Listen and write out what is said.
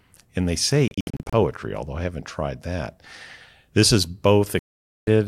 and they say even poetry, although I haven't tried that. This is both excited